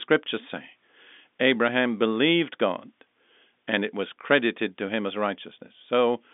Scripture say? Abraham believed God, and it was credited to him as righteousness. So,